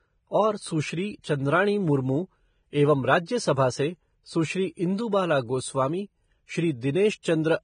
और सुश्री चंद्राणी मुर्मू एवं राज्यसभा से सुश्री इंदु बाला गोस्वामी, श्री दिनेश